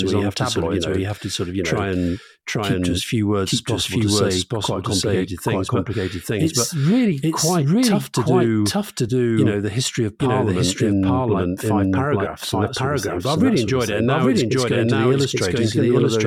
is on tabloids, where you have to sort of you know try and keep to as few words as possible to say quite complicated things. But it's really quite tough to do. You know the history of Parliament in like five paragraphs and that sort of thing, but I've really enjoyed it. And now it's it's going to the illustrators.